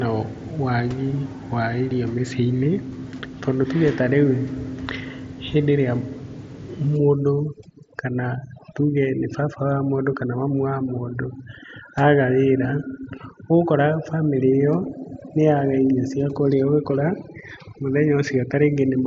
na wagi wa irio mĩciĩ-inĩ. Tondũ tuge ta rĩu hĩndĩ ĩrĩa mũndũ kana tuge nĩ baba wa mũndũ kana mamu wa mũndũ aga wĩra, ũgũkora bamĩrĩ ĩyo nĩ yaga irio cia kũrĩa. Ũgakora mũthenya ũcio ta rĩngĩ nĩ